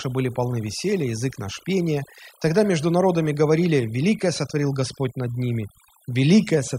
были полны веселья, язык наш пение. Тогда между народами говорили, «Великое сотворил Господь над ними, великое